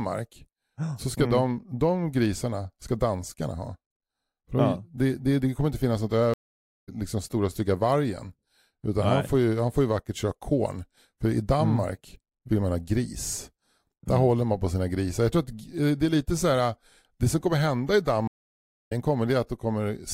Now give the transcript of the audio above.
Danmark, så ska mm. de, de grisarna ska danskarna ha. Ja. Det, det, det, kommer inte finnas något över liksom stora stygga vargen. Utan han får, ju, han får ju vackert köra korn. För i Danmark mm. vill man ha gris. Där mm. håller man på sina grisar. Jag tror att eh, det är lite så här, eh, det som kommer hända i Danmark vargen kommer det är att då kommer